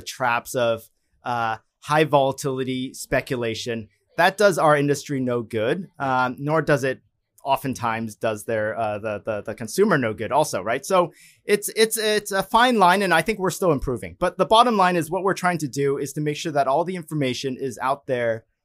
traps of uh, high volatility speculation. That does our industry no good, um, nor does it oftentimes does their uh, the, the the consumer no good also, right? So it's it's it's a fine line, and I think we're still improving. But the bottom line is what we're trying to do is to make sure that all the information is out there,